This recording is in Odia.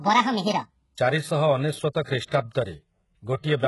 ବରାହମିହିର, ଚାରିଶହ ଅନେଶ୍ୱତ ଖ୍ରୀଷ୍ଟାବ୍ଦରେ, ଗୋଟିଏ